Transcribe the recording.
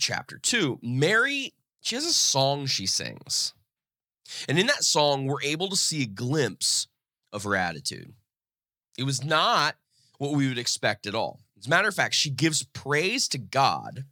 chapter 2, Mary, she has a song she sings. And in that song, we're able to see a glimpse of her attitude. It was not what we would expect at all. As a matter of fact, she gives praise to God